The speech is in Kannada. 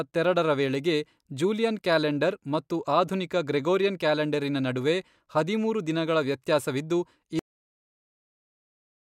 ಇಪ್ಪತ್ತೆರೆಡರ ವೇಳೆಗೆ, ಜೂಲಿಯನ್ ಕ್ಯಾಲೆಂಡರ್ ಮತ್ತು ಆಧುನಿಕ ಗ್ರೆಗೋರಿಯನ್ ಕ್ಯಾಲೆಂಡರಿನ ನಡುವೆ ಹದಿಮೂರು ದಿನಗಳ ವ್ಯತ್ಯಾಸವಿದ್ದು, ಜಾತ್ಯತೀತ